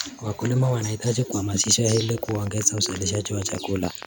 Wakulima wanahitaji kuhamasishwa ili kuongeza uzalishaji wa chakula.